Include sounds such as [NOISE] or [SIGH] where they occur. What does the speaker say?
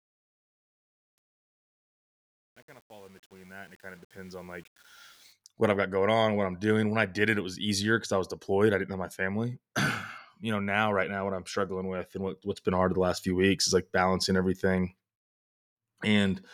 you know, I already messed it up. Why why do anything? And I kind of fall in between that, and it kind of depends on like what I've got going on, what I'm doing. When I did it, it was easier because I was deployed. I didn't have my family. [CLEARS THROAT] you know, now right now, what I'm struggling with and what what's been hard the last few weeks is like balancing everything, and